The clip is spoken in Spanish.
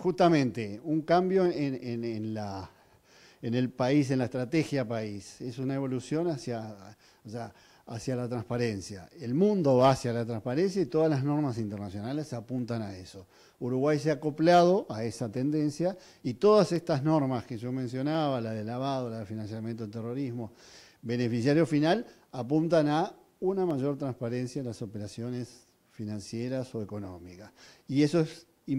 justamente un cambio en la en el país, en la estrategia país. Es una evolución hacia, hacia la transparencia. El mundo va hacia la transparencia y todas las normas internacionales apuntan a eso. Uruguay se ha acoplado a esa tendencia y todas estas normas que yo mencionaba, la de lavado, la de financiamiento del terrorismo, beneficiario final, apuntan a una mayor transparencia en las operaciones financieras o económicas. Y eso es